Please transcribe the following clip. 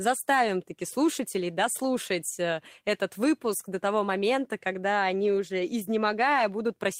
заставим таки слушателей дослушать э, этот выпуск до того момента, когда они уже изнемогая будут просить